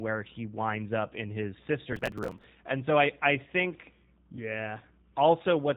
where he winds up in his sister's bedroom. And so I, I think, yeah. Also, what's